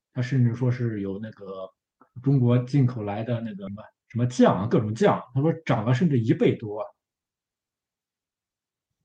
它甚至说是有那个中国进口来的那个么什么酱啊，各种酱，他说涨了甚至一倍多。